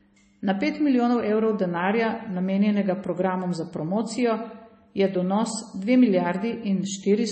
Na pet milijonov evrov denarja, namenjenega programom za promocijo, je donos dve milijardi in štiristo